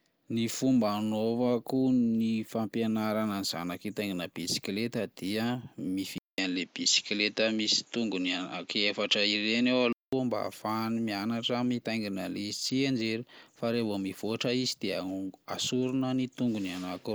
Ny fomba anaovako ny fampianarana ny zanako hitaingina bisikileta dia mividy anle bisikileta misy tongony anaky efatra ireny aho aloha mba ahafahany mianatra mitaingina any ilay izy tsy hejera, fa revo mivoatra izy dia ango- asorona ny tongony anaky